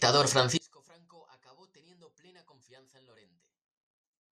dictador Francisco Franco acabó teniendo plena confianza en Lorente.